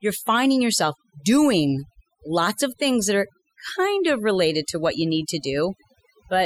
you're finding yourself doing lots of things that are kind of related to what you need to do. But